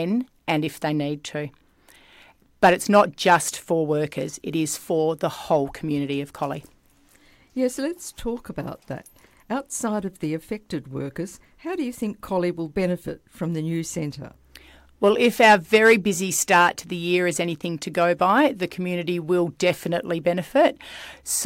when and if they need to. But it's not just for workers, it is for the whole community of Collie. Yes, let's talk about that. Outside of the affected workers, how do you think Collie will benefit from the new centre? Well, if our very busy start to the year is anything to go by, the community will definitely benefit.